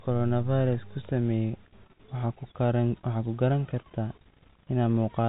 korona fairas kusameye waxa kukaranikartaa ina muqaladha